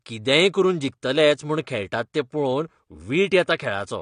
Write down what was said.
कितेंय करून जिखतलेच म्हूण खेळटात तें पळोवन वीट येता खेळाचो.